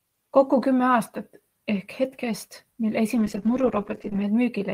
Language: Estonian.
Kokku kümme aastat ehk hetkest, mil esimesed mururobotid meil müügile